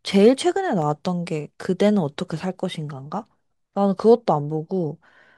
제일 최근에 나왔던 게 그대는 어떻게 살 것인가인가? 나는 그것도 안 보고